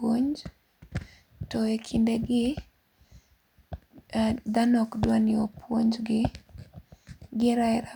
puonj to ekindegi dhano ok dwa ni opuonjgi. Gihero ahera